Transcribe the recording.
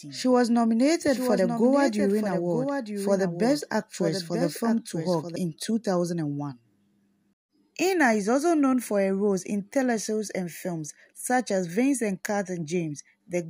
She was nominated for the Gawad Urian Award for the Best Actress for the film "Tuhog in 2001. Ina is also known for her roles in teleshows and films such as Vince and Kath and James, The